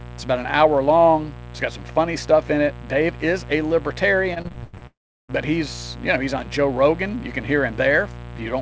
It's about an hour long. It's got some funny stuff in it. Dave is a libertarian, but he's you know he's on Joe Rogan. You can hear him there. If you don't